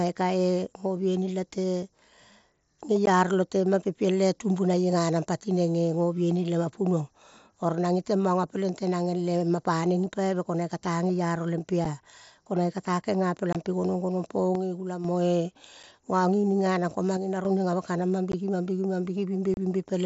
nai ka-e go biaining le te, geiaro le temam pe piel tumbunaie ganang pati neng eh go-biaining le ma punuong oro nange teng mango peleng tenang el-e ma paneng gipaive ko nang kata geiaro le pe ah. Konang kata pe genga pelam pe gonong gonong po-ong ge gulang mo-e gogining ganang go mang ge na roneng ave kanang mang bigi mang bigi, mang bigi bing be bing be peleng